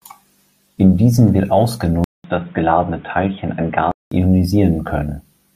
In diesen wird ausgenutzt, dass geladene Teilchen ein Gas ionisieren können.